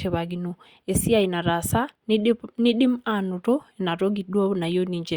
aashipakino esiai nataasa nidip nidim aanoto ina toki duo nayeu ninje.